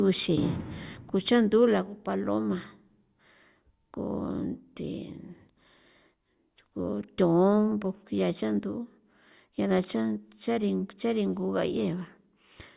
guxe ko cha ndula ko paloma ko the kothon ya chandu ya na chari charingu ngayeba